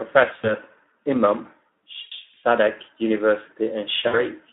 professor at Imam Sadegh University and Sharif